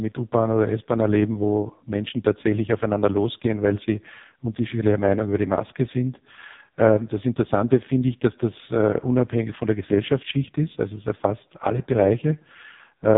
mit U-Bahn oder S-Bahn erleben, wo Menschen tatsächlich aufeinander losgehen, weil sie unterschiedlicher Meinung über die Maske sind. Ähm, das Interessante finde ich, dass das unabhängig von der Gesellschaftsschicht ist, also es erfasst alle Bereiche.